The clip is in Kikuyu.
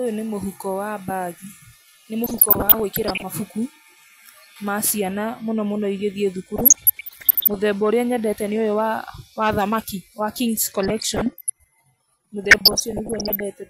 Ũyũ nĩ mũhuko wa bag, nĩ mũhuko wa gwĩkĩra mabuku ma ciana mũno mũno igĩthiĩ thukuru. Mũthemba ũrĩa nyendete nĩ ũyũ wa wa athamaki, wa Kings Collection. Mũthemba ũcio nĩguo nyendete